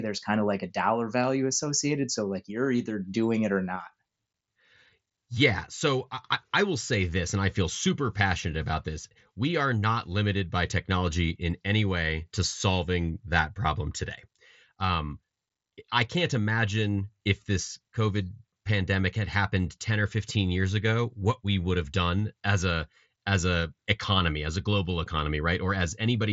there's kind of like a dollar value associated so like you're either doing it or not yeah so I, I will say this and i feel super passionate about this we are not limited by technology in any way to solving that problem today um, i can't imagine if this covid pandemic had happened 10 or 15 years ago, what we would have done as a as a economy, as a global economy, right? Or as anybody